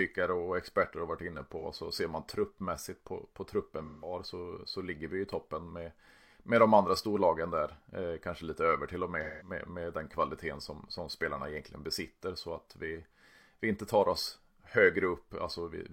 och experter har varit inne på, så ser man truppmässigt på, på truppen har så, så ligger vi i toppen med med de andra storlagen där. Eh, kanske lite över till och med, med, med den kvaliteten som, som, spelarna egentligen besitter. Så att vi, vi inte tar oss högre upp. Alltså vi,